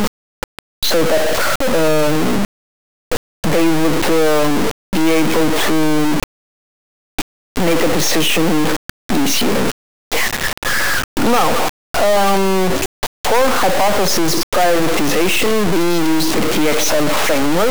so that um, they would um, be able to make a decision easier. Now, um, for hypothesis prioritization, we used the PXL framework